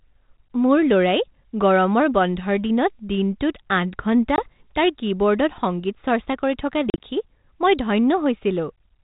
মোৰ ল'ৰাই গৰমৰ বন্ধৰ দিনত দিনটোত আঠ ঘণ্টা তাৰ কীবৰ্ডত সংগীত চৰ্চা কৰি থকা দেখি মই ধন্য হৈছিলোঁ।